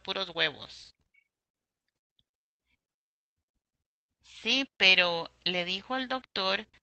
puros huevos. Sí, pero le dijo al doctor